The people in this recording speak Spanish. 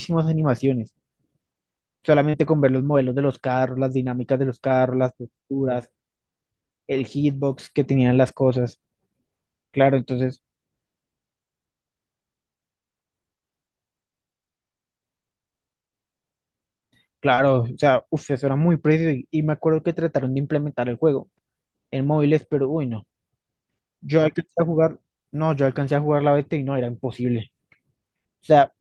animaciones. Solamente con ver los modelos de los carros, las dinámicas de los carros, las texturas, el hitbox que tenían las cosas. Claro, entonces, claro, o sea, uff, eso era muy preciso y, y me acuerdo que trataron de implementar el juego en móviles, pero uy, no. Yo alcancé a jugar, no, yo alcancé a jugar la beta y no, era imposible. O sea,